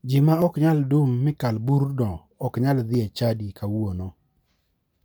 Ji ma ok nyal dum mi kal burno ok nyal dhi e chadi kawuono.